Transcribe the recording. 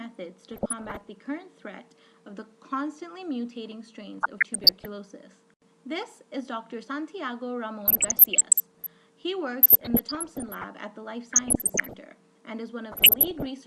methods to combat the current threat of the constantly mutating strains of tuberculosis. This is Dr. Santiago Ramon Garcias, he works in the Thompson Lab at the Life Sciences Center and is one of the lead